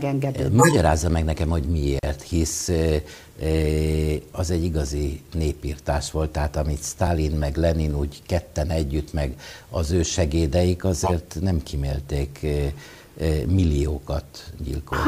megengedőbb. Magyarázza meg nekem, hogy miért, hisz az egy igazi népírtás volt, tehát amit Stalin meg Lenin úgy ketten együtt, meg az ő segédeik azért nem kimélték milliókat gyilkoltak